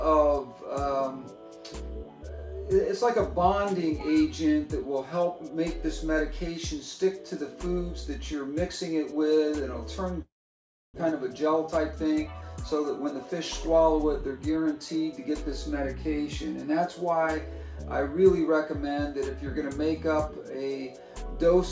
of um, it's like a bonding agent that will help make this medication stick to the foods that you're mixing it with and it'll turn kind of a gel type thing so that when the fish swallow it they're guaranteed to get this medication and that's why I really recommend that if you're going to make up a dosage